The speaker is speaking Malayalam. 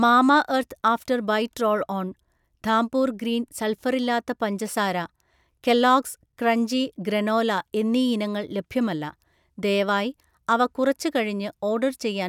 Mamaearth after bite roll on, Dhampur green സൾഫറില്ലാത്ത പഞ്ചസാര, കെല്ലോഗ്സ് ക്രഞ്ചി ഗ്രനോല എന്നീ ഇനങ്ങൾ ലഭ്യമല്ല, ദയവായി അവ കുറച്ചു കഴിഞ്ഞു ഓർഡർ ചെയ്യാൻ